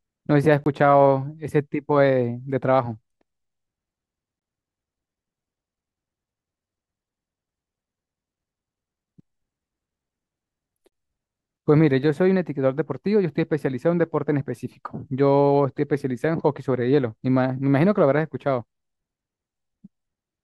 No sé si has escuchado ese tipo de de trabajo. Pues mire, yo soy un etiquetador deportivo, yo estoy especializado en un deporte en específico. Yo estoy especializado en hockey sobre hielo. ima- Me imagino que lo habrás escuchado.